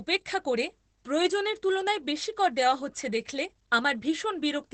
উপেক্ষা করে প্রয়োজনের তুলনায় বেশি কর দেওয়া হচ্ছে দেখলে আমার ভীষণ বিরক্তি